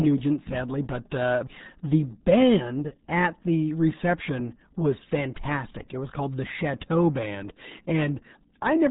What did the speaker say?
Nugent, sadly, but uh, the band at the reception was fantastic. It was called the Chateau Band. And I never